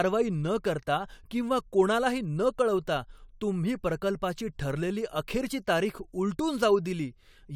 कारवाई न करता किंवा कोणालाही न कळवता तुम्ही प्रकल्पाची ठरलेली अखेरची तारीख उलटून जाऊ दिली